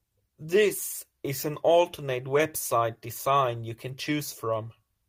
This is an alternate website design you can choose from.